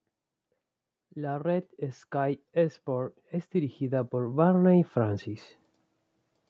La red Sky Sports es dirigido por Barney Francis.